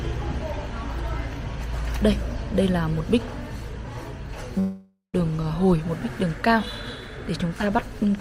đây đây là một bích đường ờ, hồi một bích đường cao để chúng ta bắt